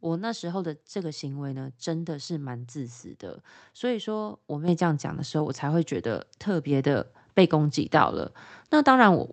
我那时候的这个行为呢，真的是蛮自私的，所以说我妹这样讲的时候，我才会觉得特别的被攻击到了。那当然，我